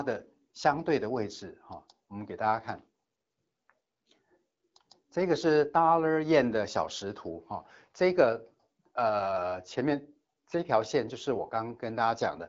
的。相对的位置哈，我们给大家看，这个是 dollar yen 的小时图哈。这个呃前面这条线就是我刚跟大家讲的，